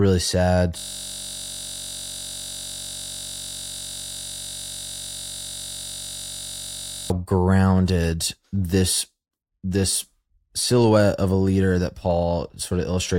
really sad grounded this this silhouette of a leader that Paul sort of illustrates